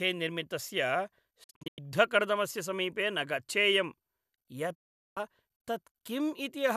निर्मितस्य स्निग्धकर्दमस्य समीपे न गच्छेयम्, यतः तत् किम् इति